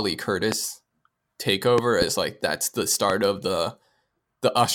Curtis takeover as like that's the start of the the